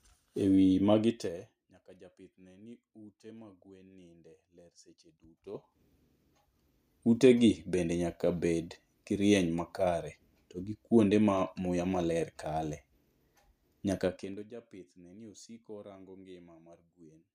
E wi magi te nyaka japith ne ni ute ma gwen ninde ler seche duto. Ute gi bende nyaka bed gi rieny makare to gi kuonde ma muya maler kale. Nyaka kendo japith ne ni osiko orango ngima mar gwen